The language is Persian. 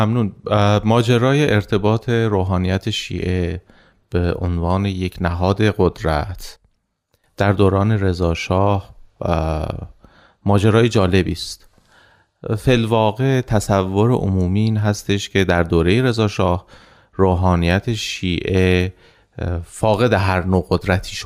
ممنون ماجرای ارتباط روحانیت شیعه به عنوان یک نهاد قدرت در دوران رضاشاه ماجرای جالبی است فلواقع تصور عمومی این هستش که در دوره شاه روحانیت شیعه فاقد هر نوع قدرتی